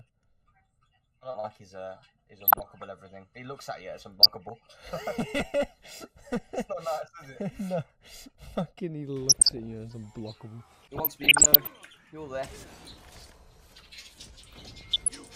I don't like his uh his unblockable everything. He looks at you, it's unblockable. it's not nice, is it? No. Fucking he looks at you, it's unblockable. He wants me even though you're there.